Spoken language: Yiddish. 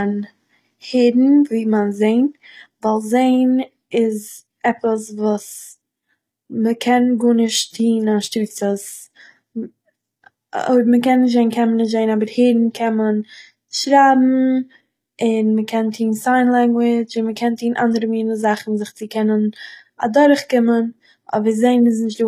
הערן ווי מיין זעהן ווייל זעהן איז עפעס וואס מ'קען גארנישט טוהן אנשטאטס עס- אויב מ'קען נישט זעהן קען מען נישט זעהן אבער הערן - קען מען שרייבן און מ'קען טוהן סיין-לאנגווידזש און מ'קען טוהן אנדערע מיני זאכן זיך צו קענען אדורך קומען, אבער זעהן איז נישטא